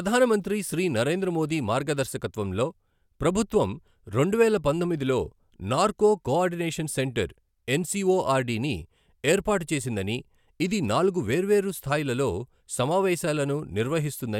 ప్రధాన మంత్రి శ్రీ నరేంద్ర మోదీ మార్గదర్శకత్వంలో ప్రభుత్వం రెండువేల పంతొమ్మిదిలో నార్కో కోఆర్డినేషన్ సెంటర్ ఎన్సిఒఆర్డి ని ఏర్పాటు చేసిందని ఇది నాలుగు వేర్వేరు స్థాయిలలో సమావేశాలను నిర్వహిస్తుందని